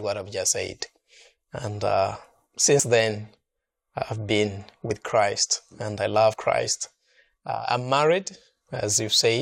what I've just said. And uh, since then, I've been with Christ, and I love Christ. Uh, I'm married. As you said,